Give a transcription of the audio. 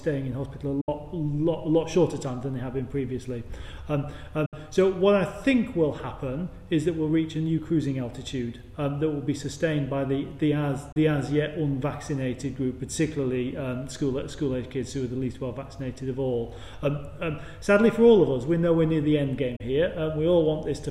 staying in hospital a lot, lot, lot shorter time than they have been previously. Um, um, so what I think will happen is that we'll reach a new cruising altitude um, that will be sustained by the, the, as, the as yet unvaccinated group, particularly um, school, school age kids who are the least well vaccinated of all. Um, um, sadly for all of us, we're know we near the end game here. Uh, we all want this to